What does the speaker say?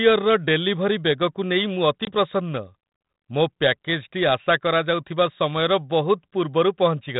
କୋରିଅରର delivery ବେଗକୁ ନେଇ ମୁଁ ଅତି ପ୍ରସନ୍ନ। ମୋ ପ୍ୟାକେଜଟି ଆଶାକରାଯାଉଥିବା ସମୟର ବହୁତ ପୂର୍ବରୁ ପହଞ୍ଚିଗଲା!